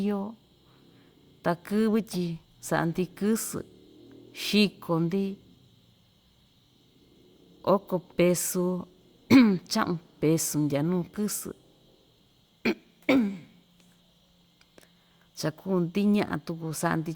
ta kɨvɨ́ tyi sa'a‑ndi kɨsɨ xiko‑ndi oko pesu, cha'un peso ndyaa nuu kɨsɨ cha kuu‑ndi ña'a tuku sa'a‑ndi